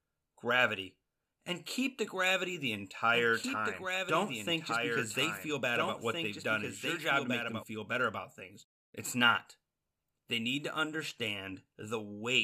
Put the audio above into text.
gravity. And keep the gravity the entire time. Don't think just because they feel bad about what they've done is your job to make them feel better about things. It's not. They need to understand the weight